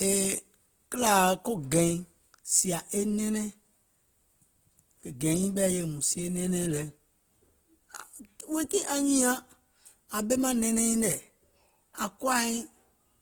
Yèè kìlȧ ko gɛ̀ìŋ sìȧ e nɛɛnɛŋ, ko gɛ̀nyìiŋ ɓɛ̀i mùŋ sie nɛɛnɛɛ̀ŋ lɛ, wèè kiìŋ anyùùŋ nyaŋ ȧŋ ɓemȧŋ nɛɛnɛŋ nyiŋ nɛ̀ ȧŋ koȧ nìŋ